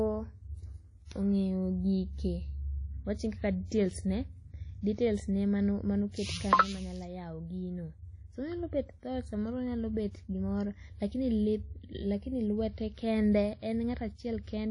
ongeyo gike, awachni kaka details ne, details ne mane oket kanyo manyalo yawo gino, onyalo bet dhoot samoro onyalo bedo gimoro, lakini lwete kende. En ng'ato achiel kende,